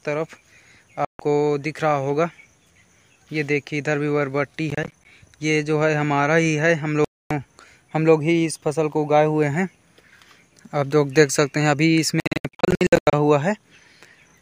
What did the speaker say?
तरफ आपको दिख रहा होगा ये देखिए इधर भी बरबट्टी है ये जो है हमारा ही है हम लोगों हम लोग ही इस फसल को उगाए हुए हैं आप लोग देख सकते हैं अभी इसमें फल नहीं लगा हुआ है